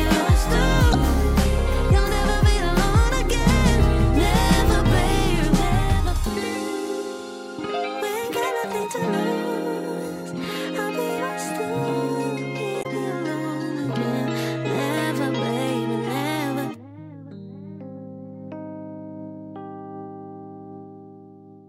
to me.